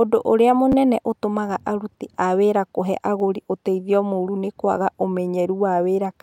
ũndũ ũrĩa mũnene ũtũmaga aruti a wĩra kũhe agũri ũteithio mũũru nĩ kwaga ũmenyeru wa wĩra